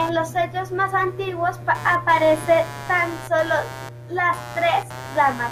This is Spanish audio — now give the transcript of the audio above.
En los sellos más antiguos aparece tan solo las tres ramas.